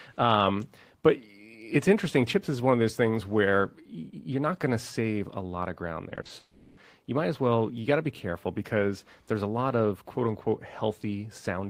Um, but it's interesting. Chips is one of those things where you're not going to save a lot of ground there. So you might as well, you got to be careful because there's a lot of quote unquote healthy sounding